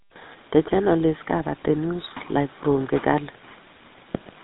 The journalist covered the news live from Kigali.